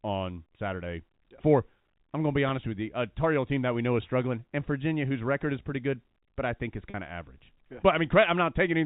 on Saturday. Yeah. For I'm going to be honest with you, a Tar Heel team that we know is struggling, and Virginia, whose record is pretty good, but I think is kind of average. Yeah. But I mean, I'm not taking